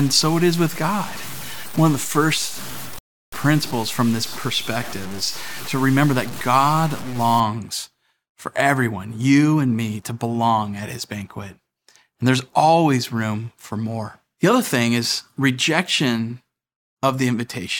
so it is with God. One of the first principles from this perspective is to remember that God longs for everyone, you and me, to belong at his banquet. And there's always room for more. The other thing is rejection of the invitation